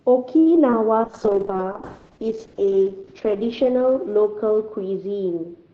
Okinawa Soba is a traditional local cuisine